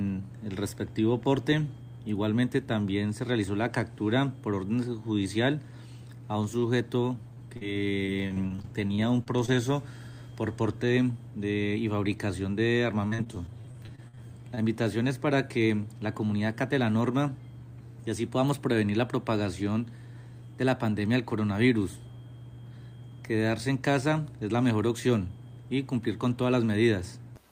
el respectivo porte. Igualmente también se realizó la captura por orden judicial a un sujeto que em, tenía un proceso por porte de, y fabricación de armamento. La invitación es para que la comunidad cate la norma y así podamos prevenir la propagación de la pandemia del coronavirus. Quedarse en casa es la mejor opción y cumplir con todas las medidas.